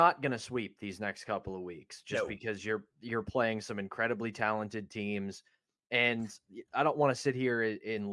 not going to sweep these next couple of weeks just no. because you're you're playing some incredibly talented teams and I don't want to sit here in